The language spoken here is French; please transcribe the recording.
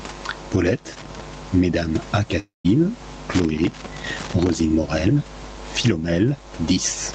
Paulette : Mmes A. Cassive Chloé : Rosine Maurel Philomèle : dix…